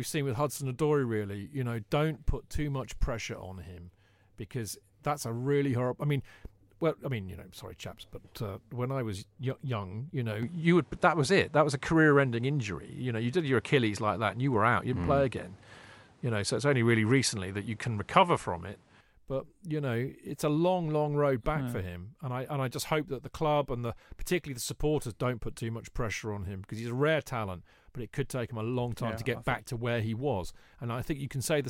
we've seen with Hudson Odoi, really. You know, don't put too much pressure on him because that's a really horrible. I mean, well, I mean, you know, sorry, chaps, but uh, when I was y- young, you know, you would that was it. That was a career-ending injury. You know, you did your Achilles like that, and you were out. You would mm. play again. You know, so it's only really recently that you can recover from it. But you know, it's a long, long road back for him, and I and I just hope that the club and the particularly the supporters don't put too much pressure on him because he's a rare talent, but it could take him a long time yeah, to get I back think... to where he was. And I think you can say the